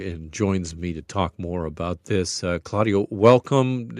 and joins me to talk more about this. Uh, Claudio, welcome.